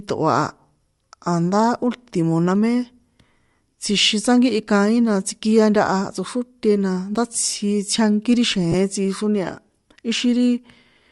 jiṭꞌo̱ a, a̱ndá ultimo̱ namé, tsjixin tsꞌánkíhi kaín na tsikia ntaha tsoxróte na ndá tsji tsjiankí ri xje̱en tsjixroni a, íxin ri,